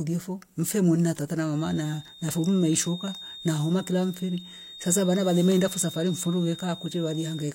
kulifo mfe muni na tata na mamana nafu mmeishoka na homa kila mfiri sasa baada bale meinda fo safiri mfuruwe weka akute bali hangika